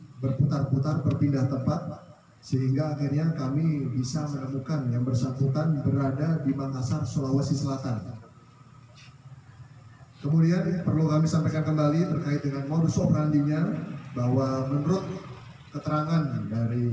berputar-putar berpindah tempat, sehingga akhirnya kami bisa menemukan yang bersangkutan berada di Makassar, Sulawesi Selatan. Kemudian perlu kami sampaikan kembali terkait dengan modus operandinya bahwa menurut keterangan dari